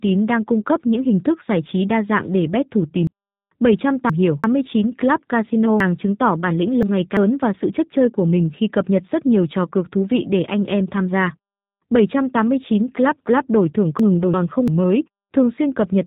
tín đang cung cấp những hình thức giải trí đa dạng để bet thủ tìm hiểu. 789 Club Casino ngày càng chứng tỏ bản lĩnh lớn và sự chất chơi của mình khi cập nhật rất nhiều trò cược thú vị để anh em tham gia. 789 Club Club đổi thưởng còn không ngừng đổi mới, thường xuyên cập nhật